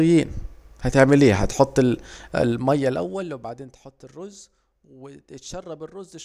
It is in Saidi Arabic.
هتعمل ايه هتحط المياه الاول وبعدين تحط الرز، ويتشرب الرز